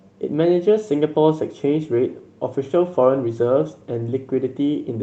it manages Singapore's exchange rate official foreign reserves and liquidity in the